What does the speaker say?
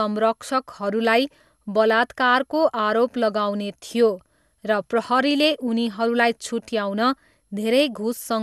संरक्षकहरूलाई बलात्कारको आरोप लगाउने थियो र प्रहरीले उनीहरूलाई छुट्ट्याउन धेरै घुस